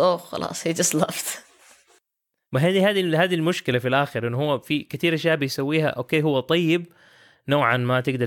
خلاص هي جست لافت ما هذه هذه هذه المشكله في الاخر انه هو في كثير اشياء بيسويها اوكي هو طيب نوعا ما تقدر